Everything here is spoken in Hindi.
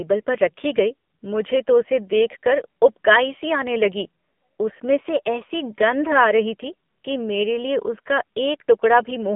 टेबल पर रखी गई, मुझे तो उसे देख कर उबकाई सी आने लगी। उसमें से ऐसी गंध आ रही थी कि मेरे लिए उसका एक टुकड़ा भी मुंह